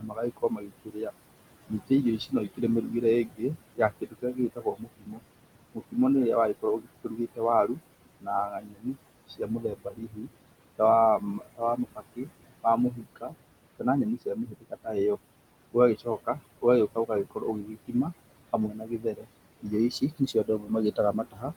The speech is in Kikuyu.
magagĩkorwo magĩkĩria. Ningĩ irio ici no cikĩrĩ mĩrugĩre ĩngĩ ya kĩndũ kĩrĩa gĩgĩtagwo mũkimo, mũkimo nĩ ũrĩa wagĩkoragwo ũkĩrugĩte waru na nyenĩ cia mũthemba hihi ta wa mabakĩ, wa mũhaka, kana nyenĩ cia mĩhĩrĩga ta ĩno, ũgagĩcoka ũgagĩũka ũgagĩkorwo ũgĩkima hamwe na gĩthere. Irio ici nĩcio andũ amwe magĩtaga mataha